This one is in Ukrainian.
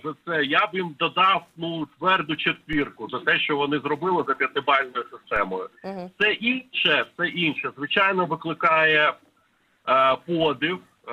за це я б їм додав ну тверду четвірку за те, що вони зробили за п'ятибальною системою. Uh -huh. Це інше, це інше, звичайно, викликає е, подив.